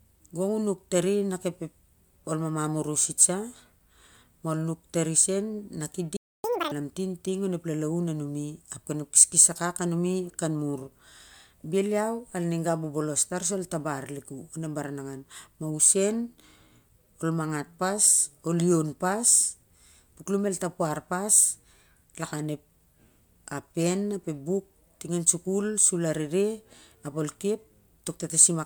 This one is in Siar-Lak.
Gong u nuk tari nak ep ep ol mamam oros itsa, ma ol nuk tari sen nak iding, ep baran lamtin ting onep lalaun anumi, ap kon ep keskes akak anumi kanmur, bel iau, al niga bobolos tar su al tabar liku onep baranangan, ma u sen ol mangat pas, ol ion pas, puklum el tapuar pas lakan ep ah pen ap ep buk tingan sukul sur arere ap ol kep tok tatasim